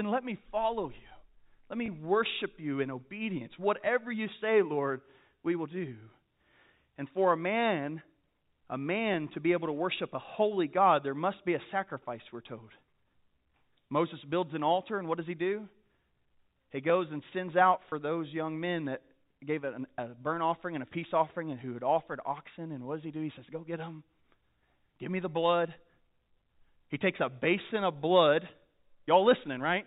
let me follow you. Let me worship you in obedience. Whatever you say, Lord, we will do. And for a man, a man to be able to worship a holy God, there must be a sacrifice, we're told. Moses builds an altar, and what does he do? He goes and sends out for those young men that gave a burnt offering and a peace offering and who had offered oxen. And what does he do? He says, Go get them. Give me the blood. He takes a basin of blood. Y'all listening, right?